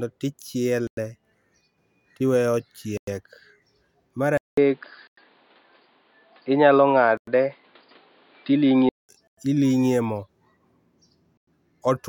tichiele tiweye ochiek, mar adek inyalo ng'ado tiling'e iling'e e moo ,otuo,